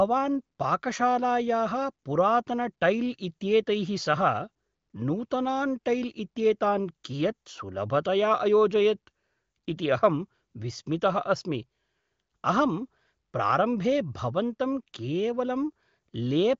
भवान् पाकशालायाः पुरातनटैल् इत्येतैः सह नूतनान् टैल् इत्येतान् कियत् सुलभतया अयोजयत् इति अहं विस्मितः अस्मि, अहं प्रारम्भे भवन्तं केवलं